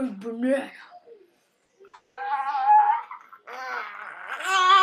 big banana.